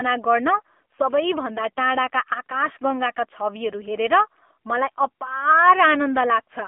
गर्न सबैभन्दा टाढाका आकाशगङ्गाका छविहरू हेरेर मलाई अपार आनन्द लाग्छ।